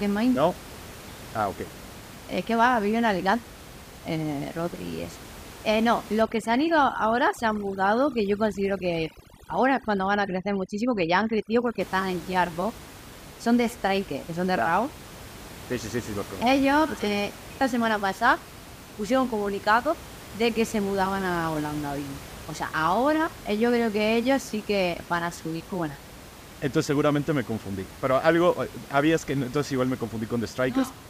Minds. No. Ah, ok. Es que va, viven en Alicante, eh, Rodri y eso. Eh, no, los que se han ido ahora se han mudado, que yo considero que Ahora es cuando van a crecer muchísimo, que ya han crecido porque están en Yardbox, Son de Striker, que son de Rao. Sí, sí, sí, sí los conozco. Ellos, eh, esta semana pasada, pusieron un comunicado de que se mudaban a Holanda a O sea, ahora eh, yo creo que ellos sí que van a subir como Entonces seguramente me confundí. Pero algo, eh, habías que, entonces igual me confundí con The Strikers.